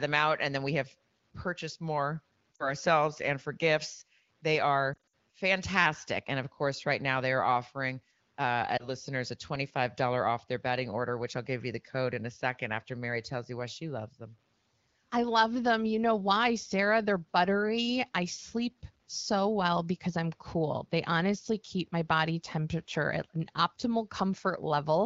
them out, and then we have purchased more ourselves and for gifts. They are fantastic, and of course, right now they are offering uh, listeners a $25 off their batting order, which I'll give you the code in a second after Mary tells you why she loves them. I love them. You know why, Sarah? They're buttery. I sleep so well because I'm cool. They honestly keep my body temperature at an optimal comfort level.